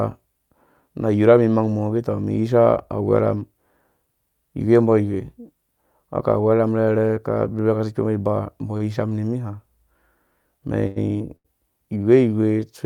na ayiruwa umum imang umɔ̃ age, utɔ umum iyisa awerhamum, ighwembɔ ighwe haka awɛrha mumarherhe bi aka asi ikpombɔ ibibaa ayisa mumrimiã umɛn ighwe ighwe atsua